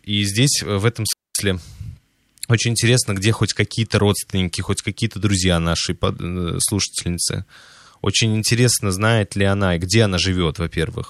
И здесь э, в этом смысле очень интересно, где хоть какие-то родственники, хоть какие-то друзья нашей э, слушательницы. Очень интересно, знает ли она, где она живет, во-первых,